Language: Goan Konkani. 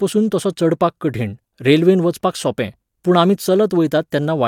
तसो चडपाक कठीण, रेल्वेन वचपाक सोंपें, पूण आमी चलत वयतात तेन्ना